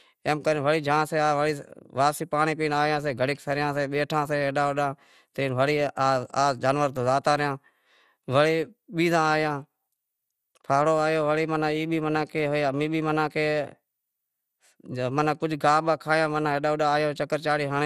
ہیں کر وری جاسیں پانڑی پی آیا سے گھنڑی ہک سریاسیں بیٹھا سیں ہیڈاں ہوڈاں تی وڑی جانور تو زاتا رہیا وڑی بیزا آیا پھاڑو آیو ای بھی کہے امیں بھی ماناں گاھ باہ کھایا ہیڈاں ہوڈاں آیو چکر چانڑی ہنڑے